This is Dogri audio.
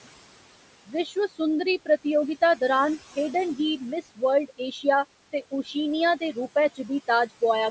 विश्व सुंदरी प्रतियोगिता दुरान हेडन गी मिस वर्ल्ड एशिया ते ओशिनिया दे रूपै च बी ताज पोआया